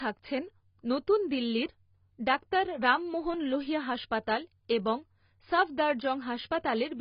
থাকছেন নতুন দিল্লির ডাক্তার রাম মোহন লোহিয়া হাসপাতাল ও সাফদারজং হাসপাতালের